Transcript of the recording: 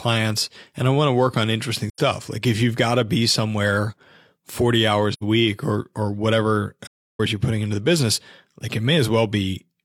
clients and I want to work on interesting stuff. Like if you've got to be somewhere 40 hours week or, or whatever hours you're putting into the business, like it may as well be